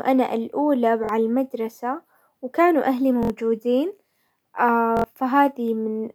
انا الاولى وعالمدرسة، وكانوا اهلي موجودين فهادي من